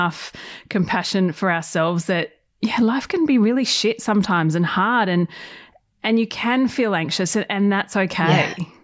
enough compassion for ourselves that yeah, life can be really shit sometimes and hard and and you can feel anxious and, and that's okay. Yeah.